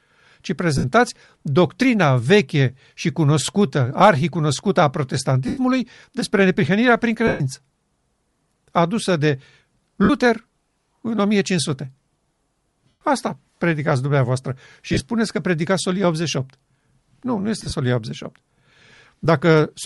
ci prezentați doctrina veche și cunoscută, arhicunoscută a protestantismului despre neprihănirea prin credință, adusă de Luther în 1500. Asta predicați dumneavoastră și spuneți că predicați solia 88. Nu, nu este solia 88. Dacă